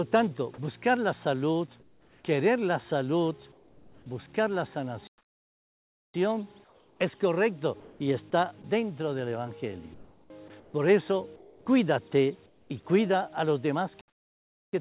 tanto, buscar la salud, querer la salud, buscar la sanación, es correcto y está dentro del Evangelio. Por eso, cuídate y cuida a los demás que